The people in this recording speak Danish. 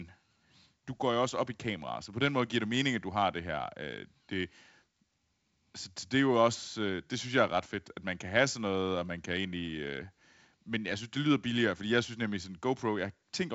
Du går jo også op i kamera, så på den måde giver det mening, at du har det her. Øh, det, så det er jo også... Øh, det synes jeg er ret fedt, at man kan have sådan noget, og man kan egentlig... Øh, men jeg synes, det lyder billigere, fordi jeg synes nemlig sådan GoPro... Jeg tænker